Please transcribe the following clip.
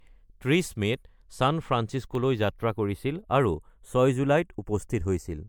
৩০ মে'ত চান ফ্ৰান্সিস্কোলৈ যাত্ৰা কৰিছিল আৰু ৬ জুলাইত উপস্থিত হৈছিল।